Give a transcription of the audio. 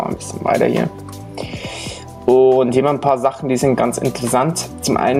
mal ein bisschen weiter hier. Und hier haben wir ein paar Sachen, die sind ganz interessant. Zum einen